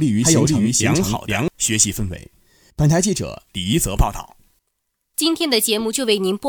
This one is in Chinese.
还有利于形成良好的学习氛围。本台记者李一泽报道。今天的节目就为您播